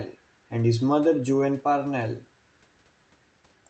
and his mother Joan Parnell.